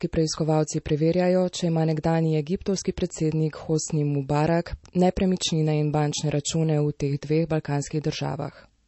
preiskovalci preverjajo, če ima nekdanji egiptovski predsednik Hosni Mubarak nepremičnine in bančne račune v teh dveh balkanskih državah.